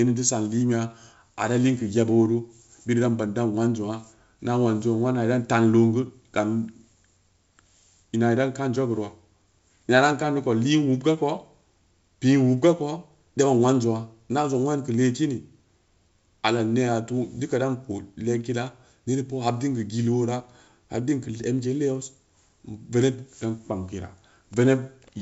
in deu sa’an liinmbeya, a da liin keu yebo roo, bid dan ban dan nuan zangna, na nuwan zang dan taan lo’n gu gam ina n dan kan zogu roo, ina ram kanneu ko lii n wubga koo, pii wubga koo, dao mwan zangn, na zang muan keu lee kini allah nee teu dika dan ko le’ gila, habdin geu angenlos veneb dang kpang kera veneb